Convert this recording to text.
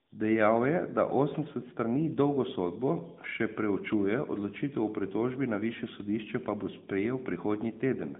Dejal je, da osemdeset strani dolgo sodbo še preučuje, odločitev o pritožbi na višje sodišče pa bo sprejel prihodnji teden.